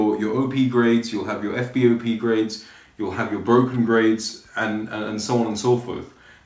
your, your OP grades, you'll have your FBOP grades, you'll have your broken grades, and, and so on and so forth.